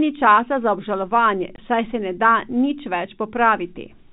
ni časa za obžalovanje, saj se ne da nič več popraviti.